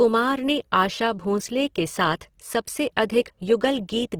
कुमार ने आशा भोंसले के साथ सबसे अधिक युगल गीत